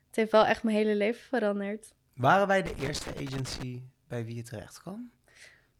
het heeft wel echt mijn hele leven veranderd. Waren wij de eerste agency bij wie je terecht kwam?